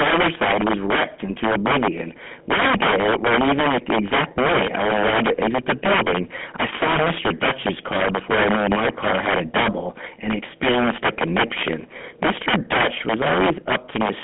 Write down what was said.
driver's side was wrecked into oblivion. One day, while leaving at the exact minute I was allowed to exit the building, I saw Mr. Dutch's car before I knew my car had a double and experienced a conniption. Mr. Dutch was always up to